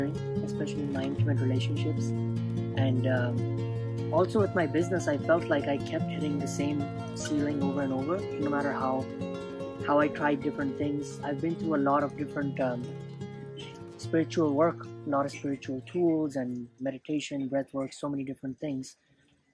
especially in my intimate relationships. And um, also with my business, I felt like I kept hitting the same ceiling over and over, no matter how how I tried different things. I've been through a lot of different um, spiritual work, a lot of spiritual tools and meditation, breath work, so many different things.